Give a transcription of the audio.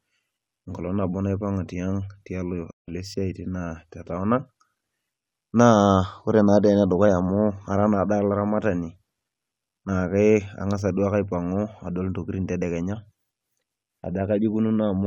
enkolong nabo naipanga alo esiai alo tenkopang na ore enedukuya na kara olaramatani na ke kangasa duo ake aipangu nadol ntokitin tedekenya ajo kaja eikununo